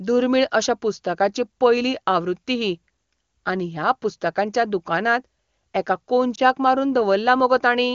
दुर्मीळ अश्या पुस्तकाची पयली आवृत्ती ही. आनी ह्या पुस्तकांच्या दुकानांत एका कोनशाक मारून दवल्ल्या मुगो तांणी!